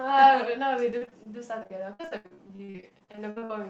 lah no we do do stuff together cause like we I never gone with